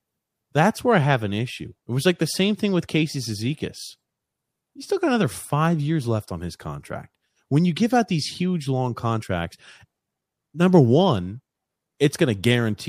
That's where I have an issue. It was like the same thing with Casey Cizikas. He's still got another five years left on his contract. When you give out these huge long contracts, number one, it's going to guarantee